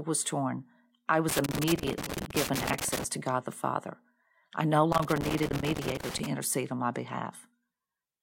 was torn, I was immediately given access to God the Father. I no longer needed a mediator to intercede on my behalf.